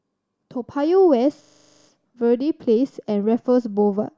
Toa Payoh West Verde Place and Raffles Boulevard